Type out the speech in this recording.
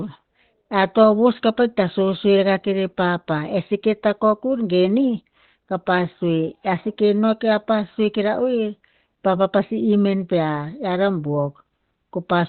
ar to vos kap ita sosue rakah ere papa, e seke tatok ur ge nih, kapa sue. Ar seke no kear pa sue kera oer, papa pasi im en pear a buok. Ko pa